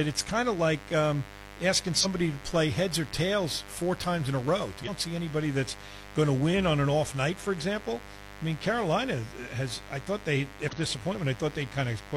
it's kind of like um, asking somebody to play heads or tails four times in a row to don't see anybody that's going to win on an off night, for example. I mean, Carolina has. I thought they, after disappointment, I thought they'd kind of quote